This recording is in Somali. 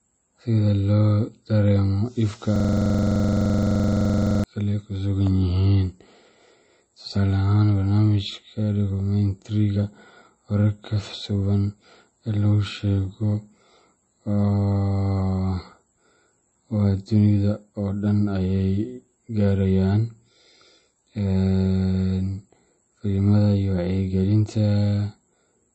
loo dareemo dhibka kale ku sugan yihiin. Tusaale ahaan, barnaamijyada dukumentariga, wararka, filimada wacyigelinta ah,